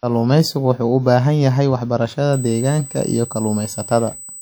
Kalluumaysigu wuxuu u baahan yahay waxbarashada deegaanka ee kalluumaysatada.